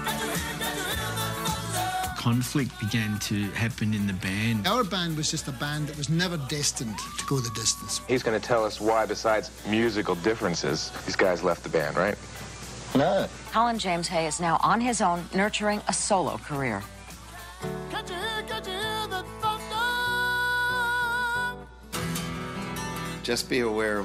conflict began to happen in the band. Our band was just a band that was never destined to go the distance. He's going to tell us why, besides musical differences, these guys left the band, right? No. Colin James Hay is now on his own, nurturing a solo career. just be aware of